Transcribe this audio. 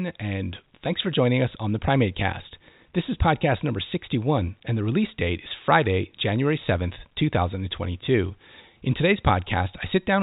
and thanks for joining us on the PrimateCast. This is podcast number 61, and the release date is Friday, January 7th, 2022. In today's podcast, I sit down